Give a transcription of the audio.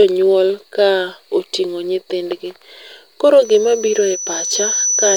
jonyuol ka otingo nyithindgi koro gi ma biro e pacha ka